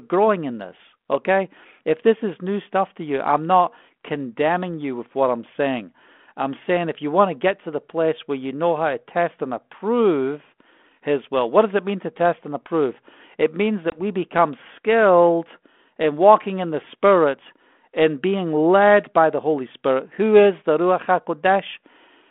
growing in this, okay? If this is new stuff to you, I'm not condemning you with what I'm saying. I'm saying if you want to get to the place where you know how to test and approve His will, what does it mean to test and approve? It means that we become skilled in walking in the Spirit and being led by the Holy Spirit. Who is the Ruach HaKodesh?